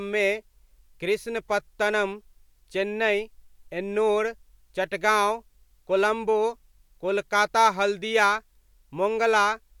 सबमे कृष्णपत्तनम, चेन्नइ, एन्नोर, चटगाँव, कोलम्बो, कोलकाता हल्दिया, मोङ्गला,